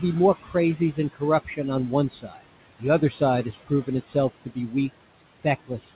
be more crazies and corruption on one side, the other side has proven itself to be weak, feckless,